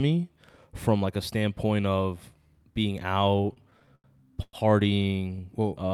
me, from like a standpoint of being out, partying, well,